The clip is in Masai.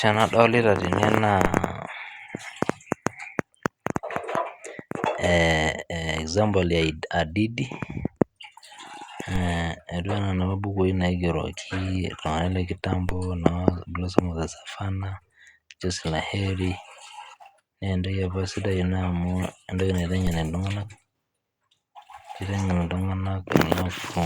nadolita tene naa, eh example ya hadithi, etiu enaa inapa bukui naigeroki iltung'anak le kitambo, noo Blossoms of Savannah, Chozi la heri, nentoki apa sidai ena amu entoki naiteng'en iltung'anak, kiteng'en iltung'anak,